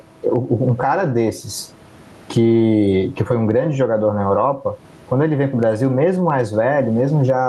o- o- um cara desses, que, que foi um grande jogador na Europa, quando ele vem para o Brasil, mesmo mais velho, mesmo